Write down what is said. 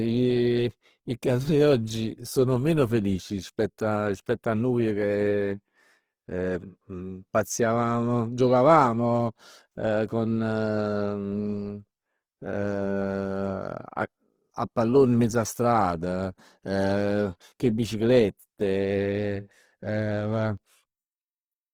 'e creatur 'e oggi sono meno felici rispetto a, rispetto a nuje che pazziavamo, giocavamo eh con a a pallone miezz 'a strad, cu 'e biciclette,